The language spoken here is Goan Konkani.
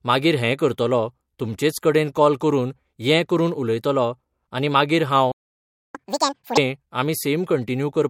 मागीर हें करतलो तुमचेंच कडेन कॉल करून ये करून उयतलो आनी मागीर हांव वी केन फुडें आमी सेम कंटीन्यू